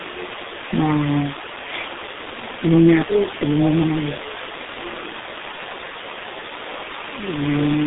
ma inung iak ta momonong